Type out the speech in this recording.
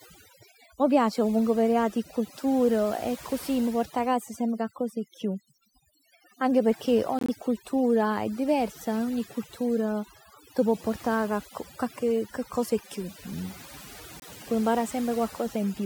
piace comunque verè ati cultur e accussì m' port 'a cas semp coccos 'e chiù. Anche pecchè ogni cultura è diversa e ogni cultur t' pò purtà cocche, cocche, coccos 'e chiù. T' può imparà semp coccos 'e chiù.